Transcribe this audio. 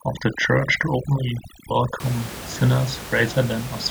of the church to openly welcome sinners rather than